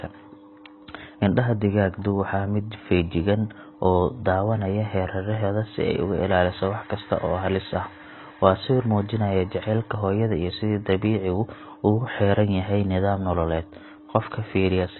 Indhaha digaagadu waa mid feejigan oo daawanaya hareeraheeda si ay uga ilaaliso wax kasta oo halis ah. Waa sawir muujinaya jacaylka hooyada iyo sida dabiicigu ugu xeeran yahay nidaam nololeed. Qofka fiiriya